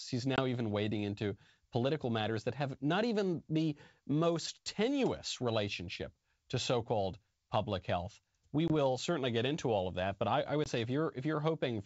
He's now even wading into political matters that have not even the most tenuous relationship to so-called public health. We will certainly get into all of that, but I, I would say if you're if you're hoping